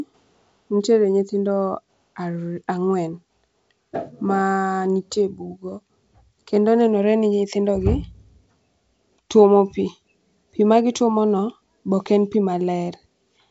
nitiere nyithindo ari ang'wen ma nitie bugo kendo nenore ni nyithindo gi tuomo pii. Pii ma gituomo no bok en pii maler.